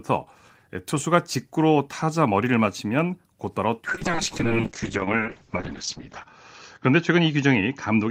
투수가 직구로 타자 머리를 맞히면 곧바로 퇴장시키는 규정을 마련했습니다. 그런데 최근 이 규정이 감독의